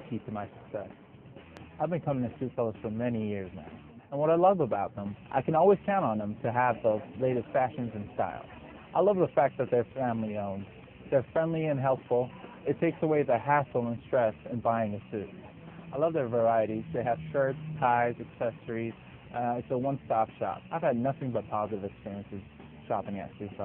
key to my success. I've been coming to Suitfellas for many years now. And what I love about them, I can always count on them to have the latest fashions and styles. I love the fact that they're family owned. They're friendly and helpful. It takes away the hassle and stress in buying a suit. I love their varieties. They have shirts, ties, accessories. Uh, it's a one-stop shop. I've had nothing but positive experiences shopping at Suitfellas,